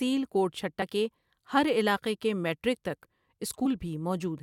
کوٹ چهٹہ کے ہر علاقے کے میڑرک تک سکول بهی موجود